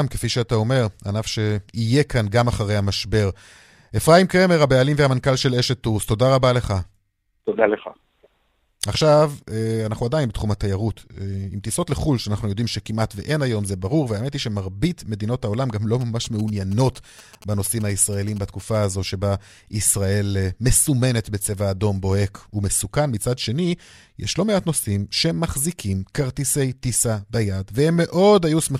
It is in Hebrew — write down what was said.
כפי שאתה אומר, ענף שיהיה כאן גם אחרי המשבר. אפרים קרמר, הבעלים והמנכ"ל של אשת טורס, תודה רבה לך. תודה לך. עכשיו, אה, אנחנו עדיין בתחום התיירות. אה, עם טיסות לחו"ל, שאנחנו יודעים שכמעט ואין היום, זה ברור, והאמת היא שמרבית מדינות העולם גם לא ממש מעוניינות בנושאים הישראלים בתקופה הזו, שבה ישראל אה, מסומנת בצבע אדום בוהק ומסוכן. מצד שני, יש לא מעט נוסעים שמחזיקים כרטיסי טיסה ביד, והם מאוד היו שמחים